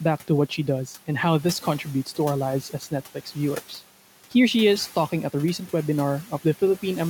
back to what she does and how this contributes to our lives as Netflix viewers. Here she is talking at a recent webinar of the Philippine